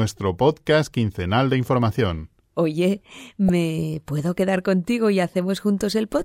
nuestro podcast quincenal de información. Oye, ¿me puedo quedar contigo y hacemos juntos el